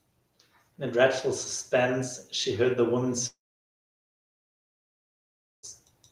In a dreadful suspense she heard the woman speak